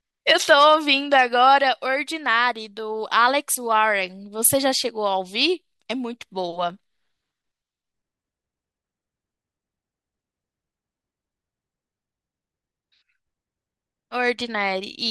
Eu tô ouvindo agora Ordinary, do Alex Warren. Você já chegou a ouvir? É muito boa. Ordinary,